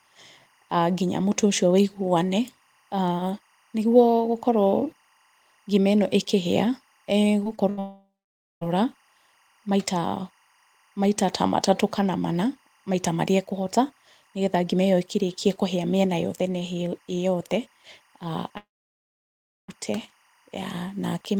nginya mũtu ũcio wĩiguane. Nĩguo gũkorwo ngima ĩno ĩkĩhĩa egũkorwo maita, maita ta matatũ kana mana maita marĩa ekũhota, nĩ getha ngima ĩyo ĩkĩrĩkie kũhĩa mĩena yothe na ĩhĩe ĩyothe, akĩmĩrute na